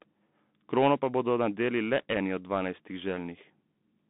Krono pa bodo nadeli le eni od dvanajstih željnih.